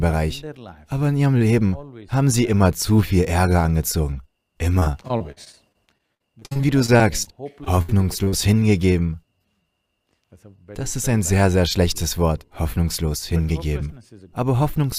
Bereich, aber in ihrem Leben haben sie immer zu viel Ärger angezogen. Immer. Denn wie du sagst, hoffnungslos hingegeben. Das ist ein sehr, sehr schlechtes Wort, hoffnungslos hingegeben. Aber